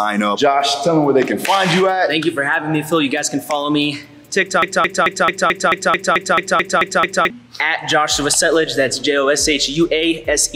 sign up. Josh, tell them where they can find you at. Thank you for having me, Phil. You guys can follow me TikTok, At Joshua Settlage, that's J O S H U A S